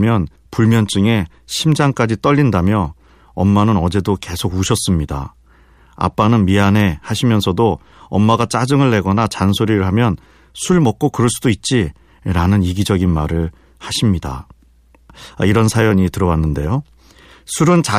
않으면 불면증에 심장까지 떨린다며 엄마는 어제도 계속 우셨습니다. 아빠는 미안해 하시면서도 엄마가 짜증을 내거나 잔소리를 하면 술 먹고 그럴 수도 있지 라는 이기적인 말을 하십니다. 아, 이런 사연이 들어왔는데요. 술은